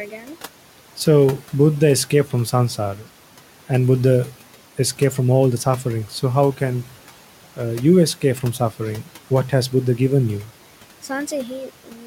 again. So Buddha escaped from samsara, and Buddha escaped from all the suffering. So how can uh, you escape from suffering? What has Buddha given you? Sansa, he, the